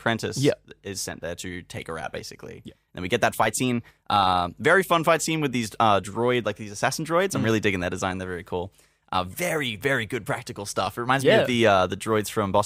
apprentice is sent there to take her out, basically. Yeah. Then we get that fight scene. Uh, very fun fight scene with these uh, droid, like these assassin droids. Mm. I'm really digging that design. They're very cool. Uh, very, very good practical stuff. It reminds yeah. me of the uh, the droids from Boston